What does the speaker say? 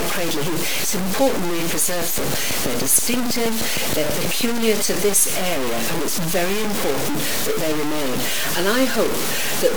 Cradley Heath. It's important we preserve them. They're distinctive, they're peculiar to this area, and it's very important that they remain. And I hope that